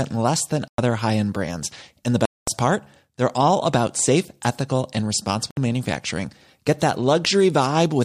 less than other high-end brands. And the best part? They're all about safe, ethical, and responsible manufacturing. Get that luxury vibe